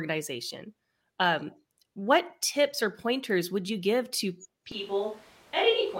organization. Um, what tips or pointers would you give to people at any point